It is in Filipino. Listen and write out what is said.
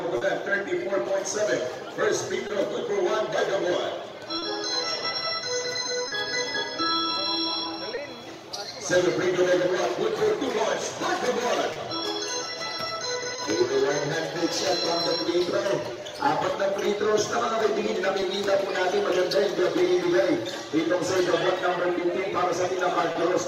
Lampaguna, 34.7. First free throw, good for one, by the one. Celebrate over the rock two boys. Like the ball. hand big shot from the free throw. Apat na free throws na mga kaibigan. Nakikita po natin maganda yung grabe ibigay. Itong sa dapat number 15 para sa nila Carlos